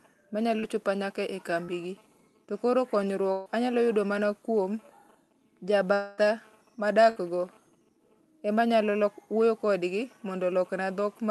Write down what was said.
manyalo chopa nyaka e kambi gi. To koro konyruok anyalo yudo mana kuom, jabatha madak go, ema anyalo wuoyo kodgi mondo olokna dhok